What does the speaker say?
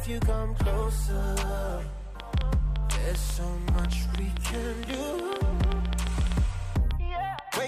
if you come closer